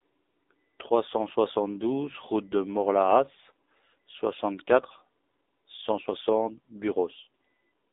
trois cent soixante-douze route de Morlaàs, soixante-quatre, cent soixante, Buros